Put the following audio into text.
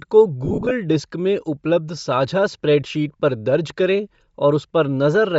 को Google disk में उपलब्ध साझा स्प्रेडशीट पर दर्ज करें और उस पर नज़र